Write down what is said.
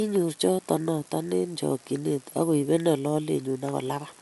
Kinyor choto noto eng chokchinet agoibeno lolenyu agolabat